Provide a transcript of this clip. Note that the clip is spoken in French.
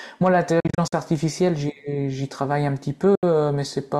Moi, l'intelligence artificielle, j'y j'y travaille un petit peu, euh, mais c'est